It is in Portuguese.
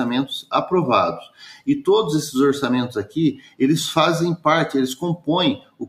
orçamentos aprovados. E todos esses orçamentos aqui, eles fazem parte, eles compõem o